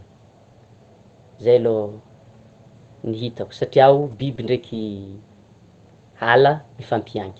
zay aloha ny hitako satriao, biby ndreky ala mifampiankiny.